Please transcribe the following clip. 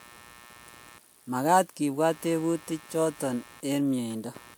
Magat ke buat tebutik chotok eng' miendo